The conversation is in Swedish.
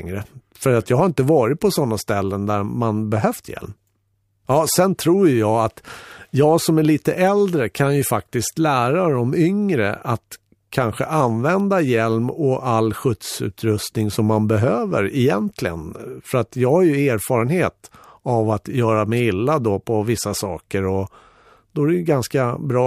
längre. För att jag har inte varit på sådana ställen där man behövt hjälm. Ja, sen tror jag att jag som är lite äldre kan ju faktiskt lära de yngre att kanske använda hjälm och all skyddsutrustning som man behöver egentligen. För att jag har ju erfarenhet av att göra mig illa då på vissa saker. Och då är det ju ganska bra